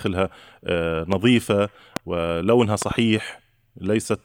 بداخلها آه، نظيفه ولونها صحيح ليست